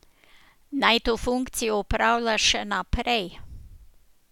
Naj to funkcijo opravlja še naprej.